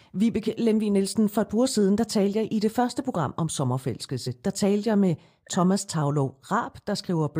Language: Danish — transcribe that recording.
Vibeke Lemvi Nielsen, for et par uger siden, der talte jeg i det første program om sommerfælskelse. Der talte jeg med Thomas Tavlov Rab, der skriver